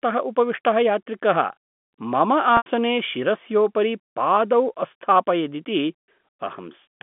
उपविष्टः यात्रिकः मम आसने शिरस्योपरि पादौ अस्थापयदिति अहं